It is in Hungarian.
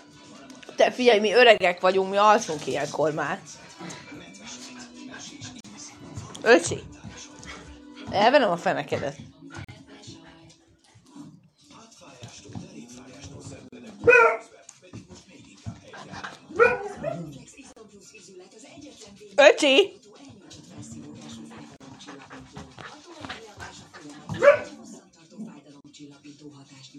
Te figyelj, mi öregek vagyunk, mi alszunk ilyenkor már. Öcsi. Elvenem a fenekedet. Öcsi!